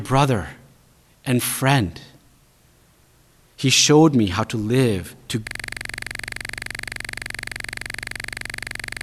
brother and friend, he showed me how to live to